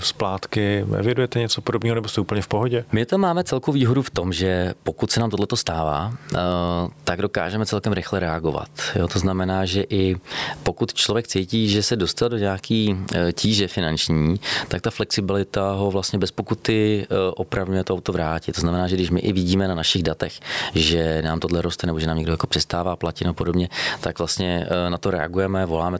splátky? Evidujete něco podobného nebo jste úplně v pohodě? My to máme celkovou výhodu v tom, že pokud se nám tohleto stává, uh, tak dokážeme celkem rychle reagovat. Jo? To znamená, že i pokud člověk cítí, že se dostal do nějaký eh, tíže finanční, tak ta flexibilita ho vlastně bez pokuty eh, opravňuje to auto vrátit. To znamená, že když my i vidíme na našich datech, že nám tohle roste nebo že nám někdo jako přestává platit a podobně, tak vlastně eh, na to reagujeme, voláme